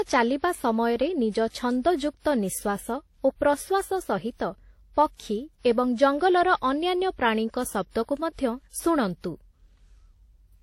ଚାଲିବା ସମୟରେ ନିଜ ଛନ୍ଦଯୁକ୍ତ ନିଃଶ୍ୱାସ ଓ ପ୍ରଶ୍ୱାସ ସହିତ ପକ୍ଷୀ ଏବଂ ଜଙ୍ଗଲର ଅନ୍ୟାନ୍ୟ ପ୍ରାଣୀଙ୍କ ଶବ୍ଦକୁ ମଧ୍ୟ ଶୁଣନ୍ତୁ ।